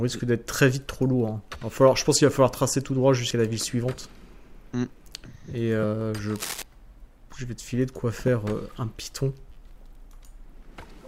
risque d'être très vite trop lourd. falloir, je pense qu'il va falloir tracer tout droit jusqu'à la ville suivante. Hmm. Et euh, je... vais te filer de quoi faire un piton.